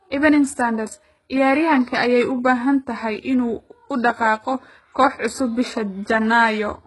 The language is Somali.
(Evening Standard) Ciyaaryahankee ayay u badan tahay inuu u dhaqaaqo koox cusub bisha Janaayo?